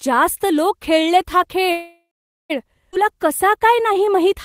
जास्त लोक खेळलेत हा खेळ. तुला कसा काय नाही माहित